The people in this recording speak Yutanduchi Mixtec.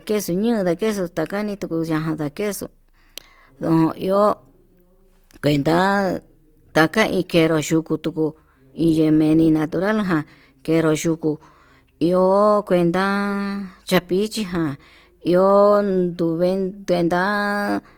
ndakexu ñu'u ndakexo takañitu yundan ndakexu ndó iho kuenta taka iin kenru yuku tuku, iye yemi natural ján knero yukuu iho kuenta chavichi ján iho nduven tenda'a.